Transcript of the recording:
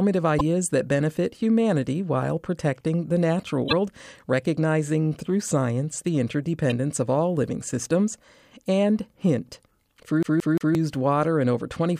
ideas that benefit humanity while protecting the natural world, recognizing through science the interdependence of all living systems, and HINT fruit infused water in over 25